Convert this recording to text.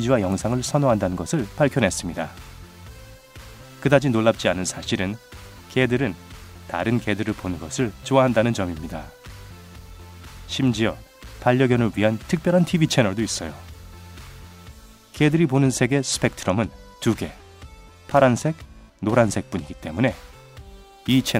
이미지와 영상을 선호한다는 것을 밝혀냈습니다. 그다지 놀랍지 않은 사실은 개들은 다른 개들을 보는 것을 좋아한다는 점입니다. 심지어 반려견을 위한 특별한 TV 채널도 있어요. 개들이 보는 색의 스펙트럼은 두 개, 파란색, 노란색 뿐이기 때문에 이